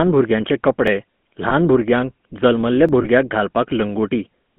भुरग्यांचे कपडे, ल्हान भुरग्यांक, जल्मल्ल्या भुरग्याक घालपाक, लंगोटी,